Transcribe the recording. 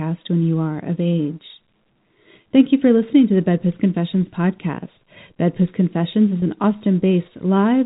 when you are of age. Thank you for listening to the Bedpost Confessions podcast. Bedpost Confessions is an Austin based live